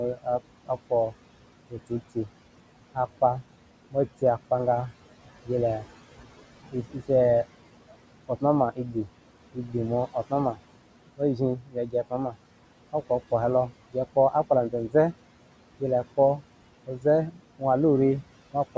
a kpa sisi si a kpa ga su a tonomo shi mo azsgi gi toma akpo he lo kpo yakplo zenzen gi la kpo lo ri a re re